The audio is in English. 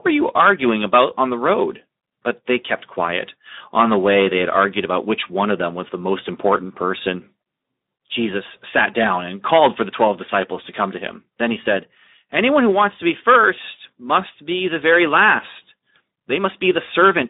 were you arguing about on the road? But they kept quiet. On the way, they had argued about which one of them was the most important person. Jesus sat down and called for the twelve disciples to come to him. Then he said, Anyone who wants to be first must be the very last. They must be the servant